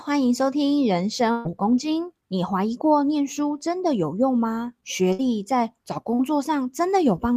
欢迎收听《人生五公斤》。你怀疑过念书真的有用吗？学历在找工作上真的有帮